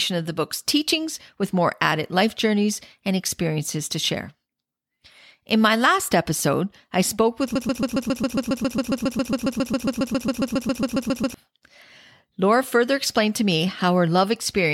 of the book's teachings with more added life journeys and experiences to share. In my last episode, I spoke with Laura further explained to me how her love experiences